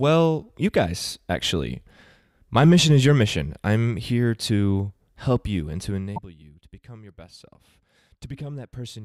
well, you guys, actually. My mission is your mission. I'm here to help you and to enable you to become your best self, to become that person